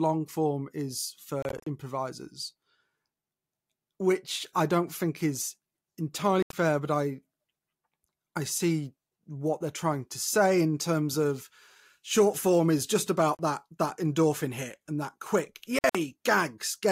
long form is for improvisers which I don't think is entirely fair, but I I see what they're trying to say in terms of short form is just about that that endorphin hit and that quick yay gags